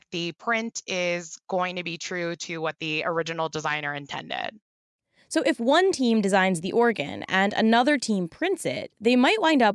the print is going to be true to what the original designer intended. So, if one team designs the organ and another team prints it, they might wind up